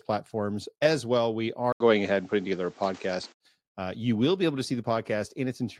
platforms as well. We are going ahead and putting together a podcast. Uh, you will be able to see the podcast in its